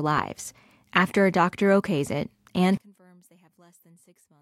lives after a doctor okays it and confirms they have less than six